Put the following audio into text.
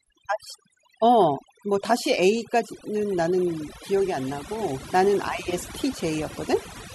다시, 어, 뭐 다시 A까지는 나는 기억이 안 나고 나는 ISTJ였거든.